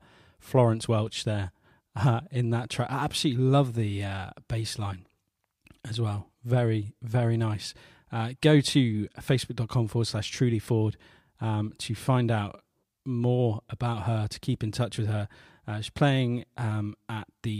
Florence Welch there uh, in that track. I absolutely love the uh, bass line as well. Very, very nice. Uh, go to facebook.com forward slash Truly Ford um, to find out more about her, to keep in touch with her. Uh, she's playing um, at the